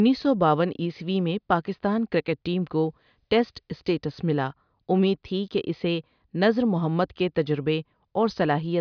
انیس سو باون عیسوی میں پاکستان کرکٹ ٹیم کو ٹیسٹ سٹیٹس ملا امید تھی کہ اسے نذر محمد کے تجربے اور صلاحیت